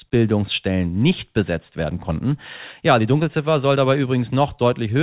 Ausbildungsstellen nicht besetzt werden konnten? Ja, die Dunkelziffer soll dabei übrigens noch deutlich